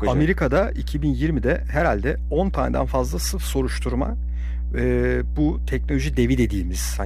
acayip. Amerika'da 2020'de herhalde 10 taneden fazla sıf soruşturma e, bu teknoloji devi dediğimiz